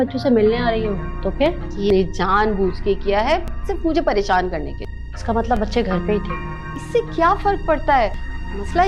बच्चों से मिलने आ रही हो तो फिर ये उसने जान के किया है सिर्फ मुझे परेशान करने के इसका मतलब बच्चे घर पे ही थे इससे क्या फर्क पड़ता है मसला